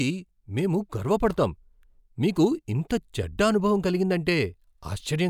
మేము గర్వపడతాం, మీకు ఇంత చెడ్డ అనుభవం కలిగిందంటే ఆశ్చర్యంగా